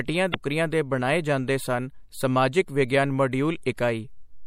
ਛਟੀਆਂ ਟੋਕਰੀਆਂ ਦੇ ਬਣਾਏ ਜਾਂਦੇ ਸਨ ਸਮਾਜਿਕ ਵਿਗਿਆਨ ਮਾਡਿਊਲ ਇਕਾਈ।